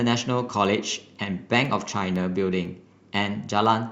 International College and Bank of China Building and Jalan